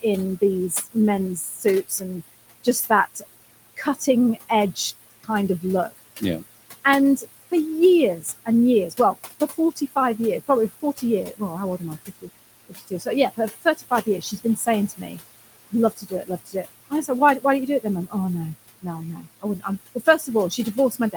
in these men's suits and just that cutting edge kind of look. Yeah. And for years and years, well, for 45 years, probably for 40 years, well, how old am I? 50, 52. So yeah, for 35 years, she's been saying to me, love to do it, love to do it. And I said, why, why don't you do it then, mum? Oh, no, no, no, I wouldn't. I'm, well, first of all, she divorced my dad.